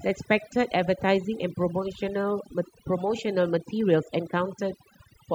expected advertising and promotional promotional materials accounted for